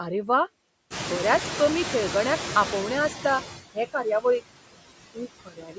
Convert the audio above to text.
आरे वा! बऱ्याच कमी खेळगड्यांक आपोवणें आसता हे कार्यावळीक. तूं खऱ्यांनीच